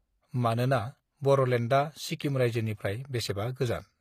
मानोना बरलेण्डआ सिकिम राज्योनिफ्राय बेसेबा गोजान